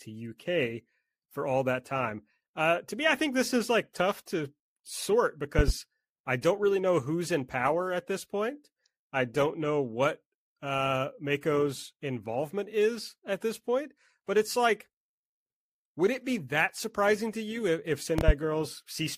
NXT UK for all that time? Uh, to me, I think this is like tough to sort because I don't really know who's in power at this point. I don't know what uh, Mako's involvement is at this point, but it's like would it be that surprising to you if, if Sendai Girls ceased